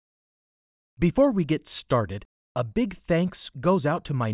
Before we get started, a big thanks goes out to my